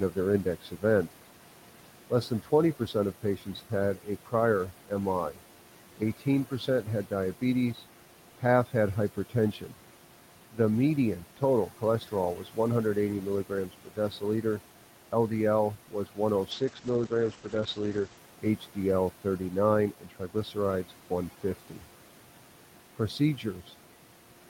of their index event. Less than 20% of patients had a prior MI. 18% had diabetes, half had hypertension. The median total cholesterol was 180 milligrams per deciliter, LDL was 106 milligrams per deciliter, HDL 39, and triglycerides 150. Procedures